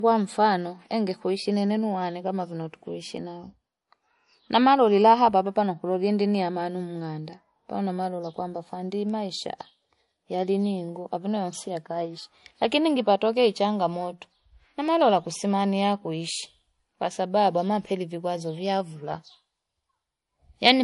kwa mfano engekuishi nene enunua ani kama vitokuishi nao namaloli la hapa papa nakuloliendeni ya manu mng'anda pano malola kwamba fando maisha yaliningu hakuni mosiakaishi laini kipato ki changamoto namalola ne kusimamia kuishi kwa sababu amapele kikwazo vyavula yani